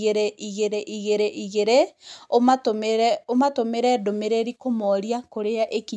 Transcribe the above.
igĩrĩ igĩrĩ igĩrĩ igĩrĩ, ũmatũmĩre ndũmĩrĩri kũmoria kũrĩa